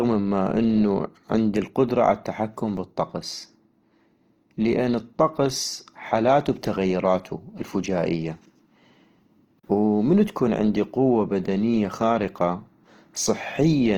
مما انو عندي القدرة عالتحكم بالطقس، لان الطقس حلاتو بتغيراتو الفجائية ، ومن تكون عندي قوة بدنية خارقة صحيا